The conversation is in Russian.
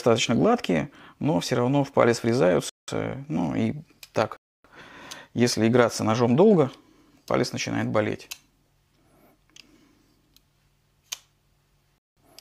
достаточно гладкие, но все равно в палец врезаются. Ну и так, если играться ножом долго, палец начинает болеть.